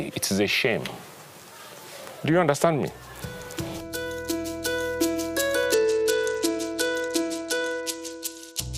It is a shame. Do you understand me?